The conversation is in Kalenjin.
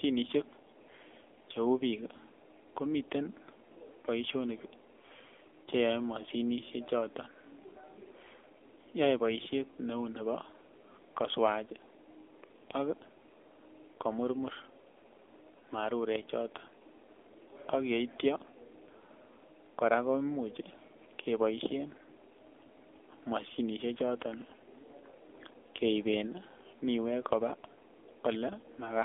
mashinisiek Cheu bik komiten boisionik Che yoe mashinisiek choton yoe boisiet neu nebo koswach ak ko murmur marurechoto ak yeityo kora komuch keboisien mashinisiek choton keiben miwek koba Ole Magat